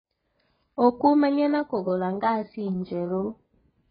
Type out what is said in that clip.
ũkumania na kũgũra ngasi njerũ